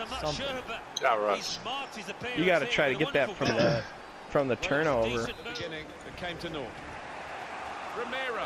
was something. That was. You got to try to get that from the from the turnover. Came to North. Romero.